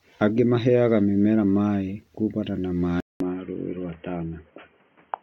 Angĩ mahega mĩmera maaĩ kumana na maaĩ ma rũũi rwa Tana